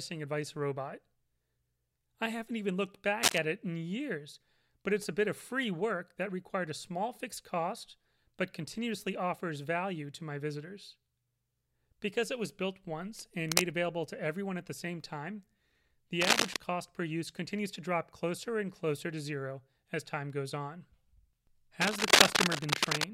pricing advice robot. I haven't even looked back at it in years, but it's a bit of free work that required a small fixed cost but continuously offers value to my visitors. Because it was built once and made available to everyone at the same time, the average cost per use continues to drop closer and closer to zero as time goes on. Has the customer been trained?